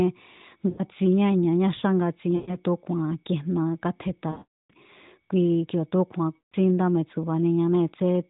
ngatsiñá ña̱a xa ngatsiñanée̱ tu̱úku̱a̱n kijna kátjeta kui ikioo̱ tu̱úku̱a̱n ku̱a̱sín ndá metsu̱ba̱niñanée̱ tsen